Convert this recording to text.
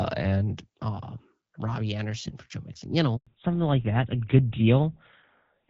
and uh, Robbie Anderson for Joe Mixon, you know, something like that, a good deal